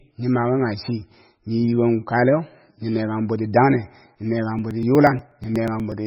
nyi mawi kanghe chii nyi yikon kaleu, nyi nekang bwiti dangne nyi nekang bwiti yulan nyi nekang bwiti